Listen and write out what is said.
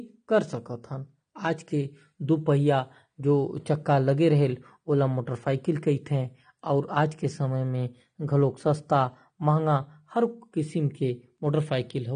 सकत ही आज के समय में दो पहिया वाहन ला ही मोटरसाइकिल कह